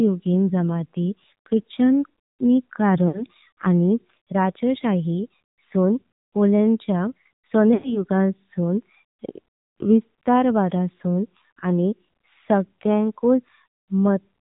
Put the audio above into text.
मध्युगीन जमाती ख्रिस्ताणीकरण। आनी राजेशाही सून पोलंड च्या सोनययुग सून। विस्तारवाद सून आनी सगळ्यांकुंम